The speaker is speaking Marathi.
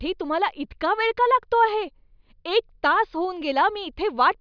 तुम्हाला इतका वेळ का लागतो आहे? एक तास होऊन गेला मी इथे वाट